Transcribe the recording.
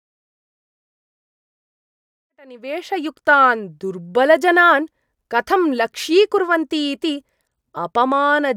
परकार्यनिर्वाहकाः उच्चसङ्कटनिवेशयुक्तान् दुर्बलजनान् कथं लक्ष्यीकुर्वन्ति इति अपमानजनकम्